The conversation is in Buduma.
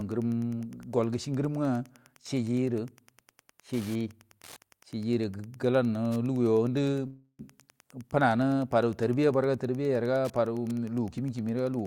yi gede ciji re galanno die finani fado tarbi burun ra larbiya lugu kimikinui ya ri